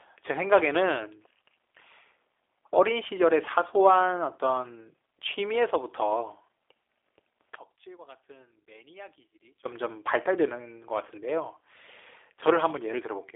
제 생각에는 어린 시절의 사소한 어떤 취미에서부터 덕질과 같은 매니아 기질이 점점 발달되는 것 같은데요. 저를 한번 예를 들어볼게요.